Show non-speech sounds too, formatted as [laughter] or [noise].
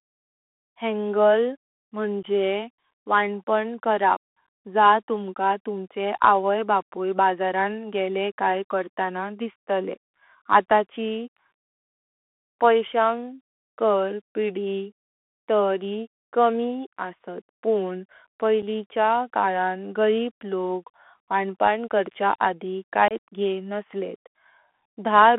हागल मुन्ने वांपां करप जा तुमका तुमचे आवाई बापूय बाजारां गेलें काय करताना दिसतालें। आताची, [hesitation] पैश्या कर पिधी तरी कमी असात पण पैलिच्या कलां गरीब लोक वांपां कर्च्या अदि कैत घेणय नासलेत। धा